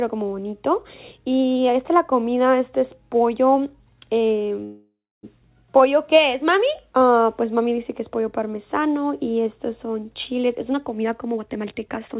pero como bonito. Y esta está la comida, este es pollo. Eh, ¿Pollo qué es, mami? Ah, pues mami dice que es pollo parmesano y estos son chiles. Es una comida como guatemalteca, son